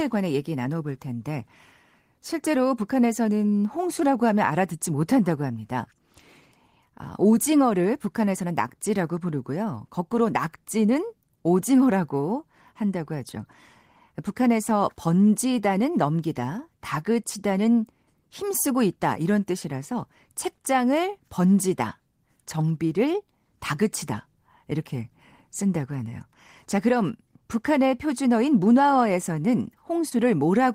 관해 얘기 나눠볼 텐데 실제로 북한에서는 홍수라고 하면 알아듣지 못한다고 합니다. 아, 오징어를 북한에서는 낙지라고 부르고요. 거꾸로 낙지는 오징어라고 한다고 하죠. 북한에서 번지다는 넘기다, 다그치다는 힘쓰고 있다 이런 뜻이라서 책장을 번지다, 정비를 다그치다. 이렇게 쓴다고 하네요. 자, 그럼 북한의 표준어인 문화어에서는 홍수를 뭐라고